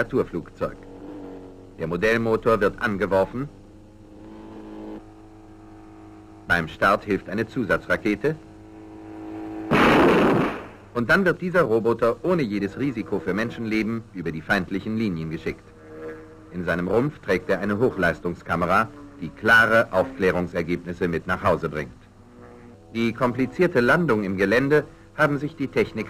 Miniaturflugzeug. Der Modellmotor wird angeworfen. Beim Start hilft eine Zusatzrakete. Und dann wird dieser Roboter ohne jedes Risiko für Menschenleben über die feindlichen Linien geschickt. In seinem Rumpf trägt er eine Hochleistungskamera, die klare Aufklärungsergebnisse mit nach Hause bringt. Die komplizierte Landung im Gelände haben sich die Techniker